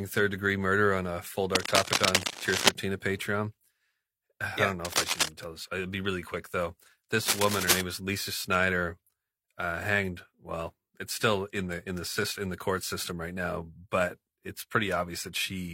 third degree murder on a full dark topic on tier 13 of Patreon. I don't know if I should even tell this. It'll be really quick though. This woman, her name is Lisa Snyder, uh, hanged. Well, it's still in the in the in the court system right now, but it's pretty obvious that she